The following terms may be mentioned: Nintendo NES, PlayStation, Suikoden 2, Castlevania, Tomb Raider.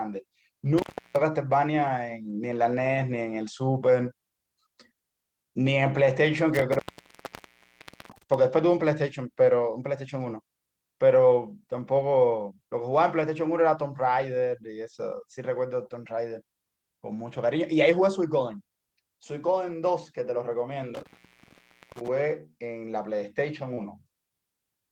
grande. Nunca a Castlevania en- ni en la NES, ni en el Super, ni en PlayStation, que Porque después tuve un PlayStation, pero un PlayStation uno. Pero tampoco. Lo que jugaba en PlayStation uno era Tomb Raider y eso. Sí recuerdo Tomb Raider con mucho cariño. Y ahí jugué Suicoden. Suicoden dos que te lo recomiendo, jugué en la PlayStation uno.